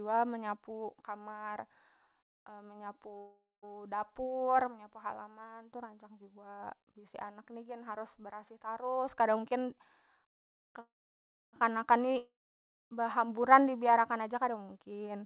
jua menyapu kamar, menyapu dapur, menyapu halaman tu rancak jua bisi anak ni gin harus barasih tarus kada mungkin kekanakan ni behamburan dibiar akan aja kada mungkin